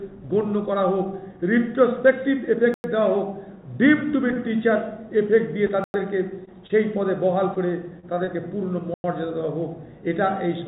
গণ্য করা হোক রিট্রোস্পেকটিভ এফেক্ট দেওয়া হোক ডিম টু বি টিচার এফেক্ট দিয়ে তাদেরকে সেই পদে বহাল করে তাদেরকে পূর্ণ মর্যাদা দেওয়া হোক এটা এই